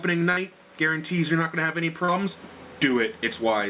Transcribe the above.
opening night, guarantees you're not going to have any problems. Do it, it's wise.